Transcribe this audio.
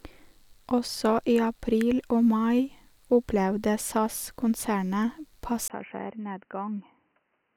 Også i april og mai opplevde SAS-konsernet passasjernedgang.